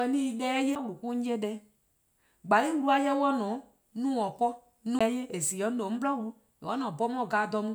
'on se-' deh-' 'ye. 'on 'bli wlu: mor-: 'on 'ye deh-'. wlu 'sluh-a 'jeh on :ne 'o :mor 'on taa-uh-a po 'on deh 'ye :eh :si 'o 'on :due' 'on 'ble-wlu: or 'on :se 'bhorn glaa'e :mor 'on taa dha mu